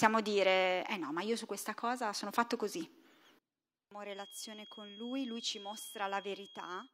Possiamo dire, eh no, ma io su questa cosa sono fatto così. Abbiamo relazione con Lui, Lui ci mostra la verità.